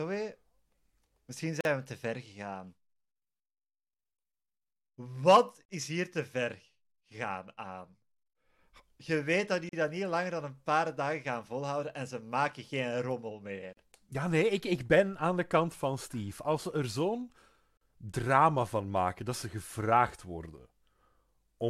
Zoe, misschien zijn we te ver gegaan. Wat is hier te ver? gaan aan. Je weet dat die dat niet langer dan een paar dagen gaan volhouden en ze maken geen rommel meer. Ja, nee, ik, ik ben aan de kant van Steve. Als ze er zo'n drama van maken dat ze gevraagd worden om